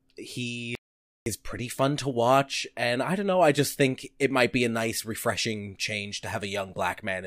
he is pretty fun to watch. And I don't know, I just think it might be a nice, refreshing change to have a young black man